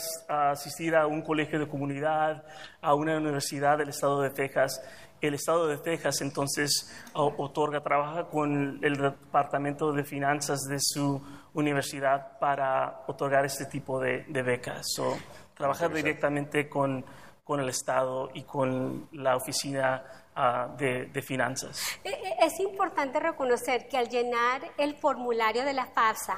a asistir a un colegio de comunidad, a una universidad del estado de Texas, el Estado de Texas entonces otorga, trabaja con el Departamento de Finanzas de su universidad para otorgar este tipo de, becas. o so, trabaja directamente con, el Estado y con la oficina ah, de, de, finanzas. Eh, eh, es importante reconocer que al llenar el formulario de la FAFSA,